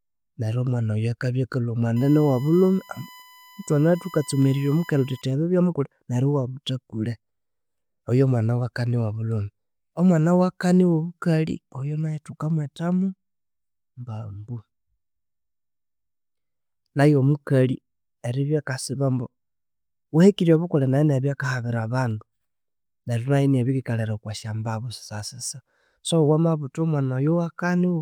neryu omwana oyu akabya akalwa omwanda niwobullhumi ambu thwanabya thukatsomererya omukali thuthi abibya mukulhe neryu iwabutha kule. Oyo yomwana owakani owobulhume. Omwana wakani wobukalhioyo nayu thukamwethamu Mbambu. Nayu omukali eribya akasibambu wuhekirye obukule neryu inabya akahabira abandu, neryu nayu inabirikalhira okwasyambabu sisasisa. So wamabutha omwana oyo owakani